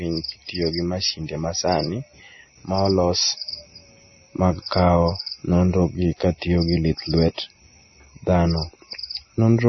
kitiyo gi mashinde masani ma olos mag kawo nonrogi katiyo gi lith lwet dhano. Nonro